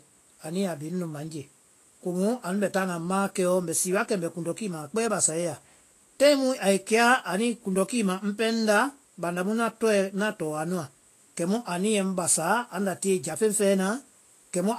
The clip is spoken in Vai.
anu ya a bhii ma ŋye. Komu anu bɛ tana maãkɛɔ mbɛ sii wa kɛ mbɛ kundɔkii ma wa kɛ a kpɛɛ basae ya, tai mu ai kea anuĩ kundɔkii ma ŋ pɛɛ ŋnda, banda mu na tɔɛ-an tɔ́ɔ anuã, kɛmu nu ye ŋ basaa, anda tie jáfeŋ fɛɛ na, kɛ mu